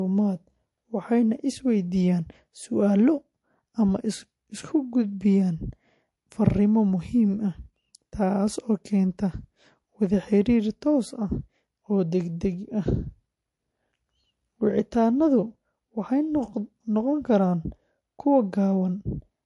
macluumaad, waxayna isweydiiyaan su’aalo ama isku gudbiyaan fariimo muhiim ah, taas oo keenta wada xiriir toos ah oo degdeg ah. Wicitaannadu waxay noqon karaan kuwo gaaban